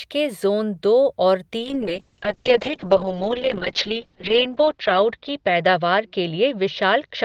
के ज़ोन दो और तीन में अत्यधिक बहुमूल्य मछली रेनबो ट्राउट की पैदावार के लिए विशाल